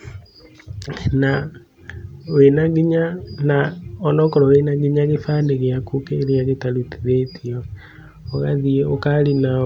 Na wĩna nginya ona akorwo wĩna gĩbandĩ gĩaku kĩrĩa gitarutithĩtio, ũgathiĩ ũkaria nao